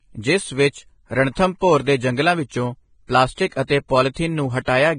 ਜਿਸ ਵਿੱਚ ਰਣਥੰਭੋਰ ਦੇ ਜੰਗਲਾਂ ਵਿੱਚੋਂ ਪਲਾਸਟਿਕ ਅਤੇ ਪੌਲੀਥੀਨ ਨੂੰ ਹਟਾਇਆ